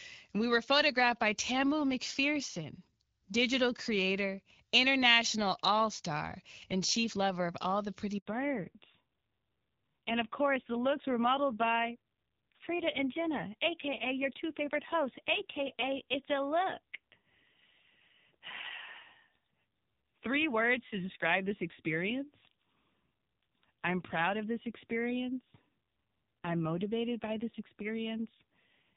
We were photographed by Tamu McPherson, digital creator, international all star, and chief lover of all the pretty birds. And of course, the looks were modeled by Frida and Jenna, aka your two favorite hosts, aka It's a Look. Three words to describe this experience I'm proud of this experience, I'm motivated by this experience,